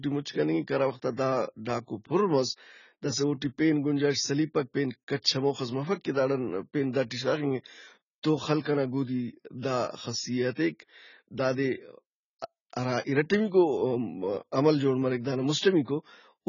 مُچ کننگک۔ ہرا وخت آ دا ڈھاکو پُر مس داسا اوٹی پین گنجائش سلیپک پین کچ ہموخس مفک کہ داڑان داٹی شاغِنگہِ تو خلق ئنا گودی دا خسی ئے ہتیک دادے ہراارٹمیکو م-م- عمل جوڑ مریک دانا مسٹمیکواودا